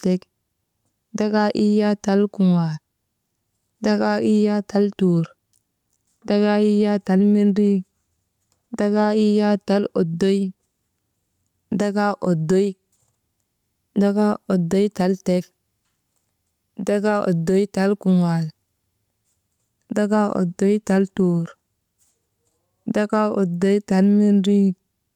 tek, dakaa iyyaa tal kuŋaal, dakaa iyyaa tal tuur, dakaa iyyaa tal mendrii, dakaa iyyaa tal oddoy, dakaa oddoy, dakaa oddoy tal tek, dakaa oddoy tal kuŋaal, dakaa oddoy tal tuur, dakaa oddoy tal mendrii,